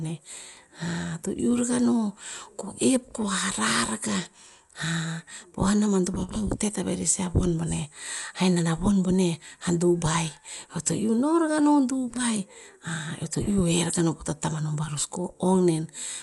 boneh. to iuh rakah no ko oep, ko hara rakah poh anaban to va va utet avare sih a von boneh. A henana a von boneh, a dubai. Eo to iuh noh rakah non dubai. eo to iuh he rakah no po tatamano barus ko ong en.